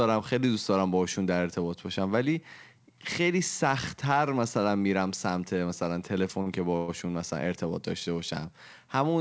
دارم خیلی دوست دارم باشون در ارتباط باشم ولی خیلی سختتر مثلا میرم سمت مثلا تلفن که باشون مثلا ارتباط داشته باشم همون